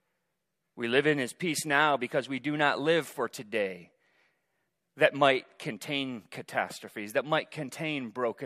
We live in his peace now because we do not live for today, that might contain catastrophes, that might contain broken